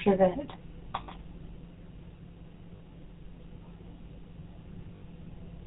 Trivette.